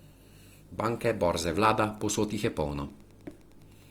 Banke, borze, vlada, povsod jih je polno.